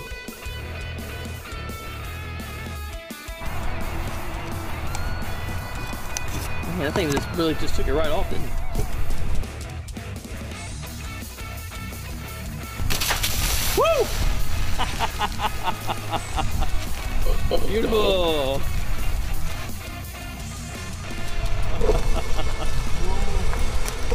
Man, that thing just really just took it right off, didn't it? Woo! Beautiful.